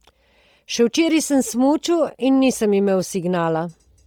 Še včeraj sem smučal in nisem imel signala.